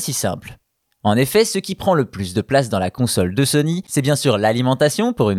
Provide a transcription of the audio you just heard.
si simple. En effet, ce qui prend le plus de place dans la console de Sony, c'est bien sûr l'alimentation pour une